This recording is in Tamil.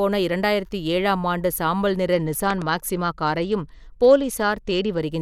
போன 2007ம் ஆண்டு சாம்பல் நிற நிசான் மாக்சிமா காரையும் போலீசார் தேடி